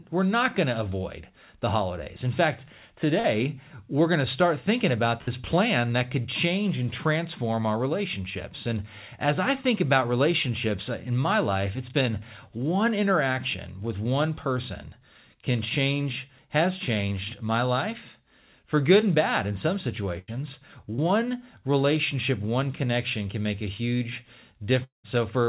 to we're not going to avoid the holidays. In fact, today we're going to start thinking about this plan that could change and transform our relationships. And as I think about relationships uh, in my life, it's been one interaction with one person can change has changed my life for good and bad in some situations. One relationship, one connection can make a huge difference. So, for